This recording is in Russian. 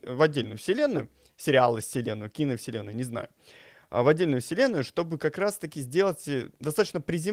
в отдельную вселенную, сериалы вселенную, киновселенную, не знаю, а в отдельную вселенную, чтобы как раз-таки сделать э, достаточно